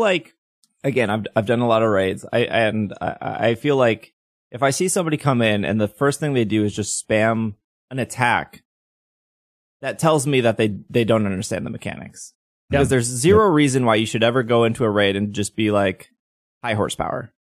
like, again, I've, I've done a lot of raids. I, and I, I feel like if I see somebody come in and the first thing they do is just spam an attack that tells me that they they don't understand the mechanics. Because yeah. there's zero yeah. reason why you should ever go into a raid and just be like high horsepower.